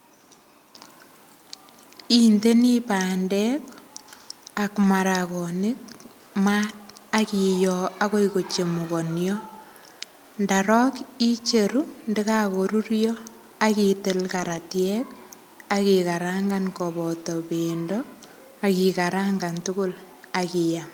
Indeni bandek ak marakonik maat ak iyoo akoi kochemukonyo. Ndarok icheru ndakakaruryo . Ndarok icheru ndakakorurio akitil karatiek ak ikarangan koboto pendo ak ikarangan tugul ak iam.